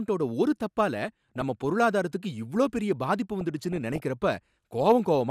ஒரு தப்பால நம்ம பொருளாதாரத்துக்கு இவ்ளோ பெரிய பாதிப்பு வந்துடுச்சுனு நினைக்கிறப்ப கோவம் கோவமா